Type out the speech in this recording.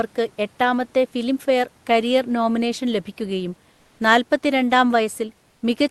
അവർക്ക് എട്ടാമത്തെ Filmfare career nomination ലഭിക്കുകയും നാല്‍പത്തിരണ്ടാം വയസ്സിൽ മികച്ച